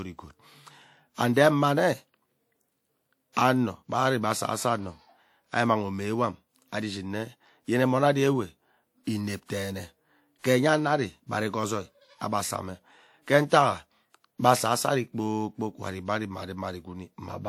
igorigot and indemmane ano be ari be asaso amo ari immang omee ewan ari ishin nwe yene emon ari ewee inep teme ke enyano ari be aree gozoi ebe asame ke ntakha be asaso ari kpoo kpok we ari ebe ari imara igwuni mma gbe